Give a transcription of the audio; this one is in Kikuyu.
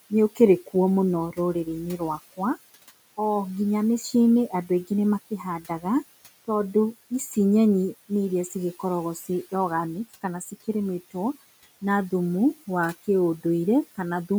nĩ ũkĩrĩ kuo mũno rũrĩrĩ-inĩ rwakwa, o nginya mĩciĩ-inĩ andũ aingĩ nĩ makĩhandaga tondũ ici nyeni nĩ iria cigĩkoragwo ciĩ organic kana cikĩrĩmĩtwo na thumu wa kĩũndũire kana thumu